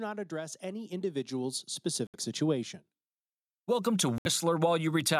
not address any individual's specific situation. Welcome to Whisler While You Retire